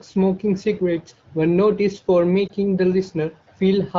"Smoking Cigarettes" were noticed for making the listener feel